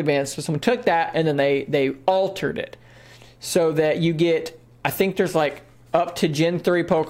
Advance. So someone took that and then they they altered it so that you get I think there's like up to Gen three